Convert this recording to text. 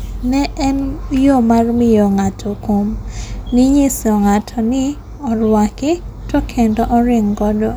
ne en yo mar miyo ng'ato kum. Ninyiso ng'atoni orwaki to kendo oring godo